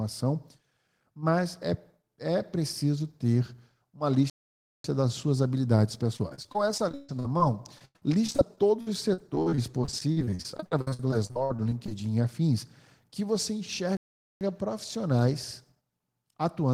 informação mas é, é preciso ter uma lista das suas habilidades pessoais. Com essa lista na mão, lista todos os setores possíveis, através do Glassdoor, do LinkedIn e afins, que você enxerga profissionais atuando